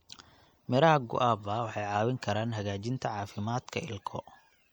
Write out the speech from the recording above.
Miraha guava waxay caawin karaan hagaajinta caafimaadka ilko.